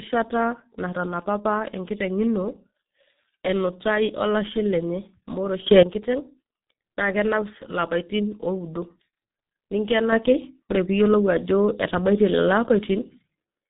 natanapa apa enkiteng ino enutai olashe lenye. amu ore oshi enkiteng, naa kenap ilapaitin ooudo. ninkenaki, ore pee iyiolou ajo etabaitie lelo apaitin,